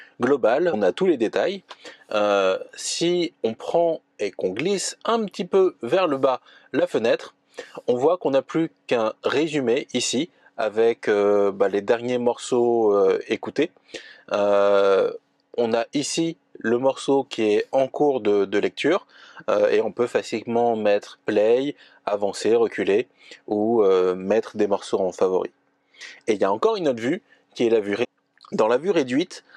globale on a tous les détails. Euh, si on prend et qu'on glisse un petit peu vers le bas la fenêtre, on voit qu'on n'a plus qu'un résumé ici avec euh, bah, les derniers morceaux écoutés on a ici le morceau qui est en cours de, lecture euh, et on peut facilement mettre play, avancer, reculer ou euh, mettre des morceaux en favori. Et il y a encore une autre vue qui est la vue Dans la vue réduite,